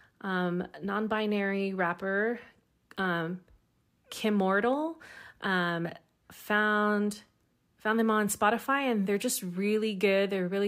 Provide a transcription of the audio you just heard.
um, non binary rapper, um, Mortal. Um, found found them on Spotify and they're just really good. They're a really